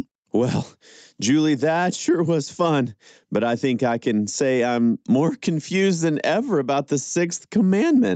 Well, Julie, that sure was fun. But I think I can say I'm more confused than ever about the sixth commandment.